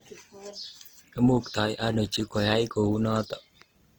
Imuktoi ano chi koyai kounotok.